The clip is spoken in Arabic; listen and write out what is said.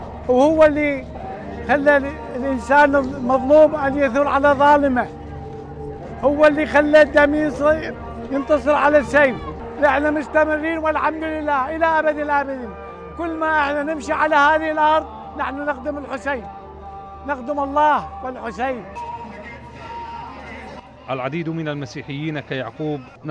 وهو اللي خلى الإنسان المظلوم أن يثور على ظالمه هو اللي خلى الدم ينتصر على السيف احنا مستمرين والحمد لله إلى أبد الآبدين كل ما احنا نمشي على هذه الأرض نحن نخدم الحسين نخدم الله والحسين العديد من المسيحيين كيعقوب